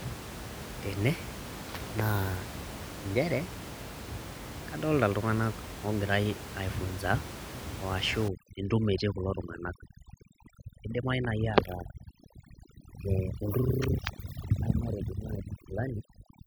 tene aa nchere kadlta iltunganak oogirae ai funza. aashu entumo etiii kulo tunganak, idimayu naaji aaata ee olturur naaji matejo naaji fulani.